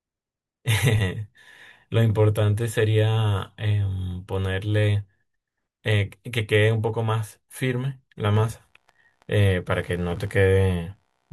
lo importante sería em, ponerle eh, que quede un poco más firme la masa. eh, para que no te quede